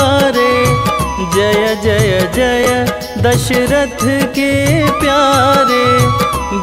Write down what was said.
हारे जय जय जय दशरथ के प्यारे